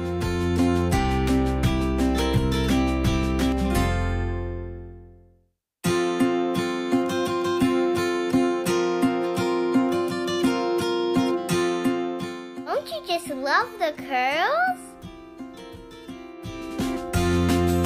Don't you just love the curls?